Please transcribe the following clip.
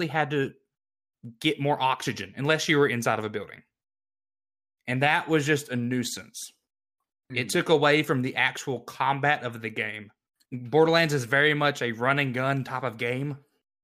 had to get more oxygen unless you were inside of a building. And that was just a nuisance Mm. It hmm. took away from the actual combat of the game. Borderlands is very much a run and gun type of game.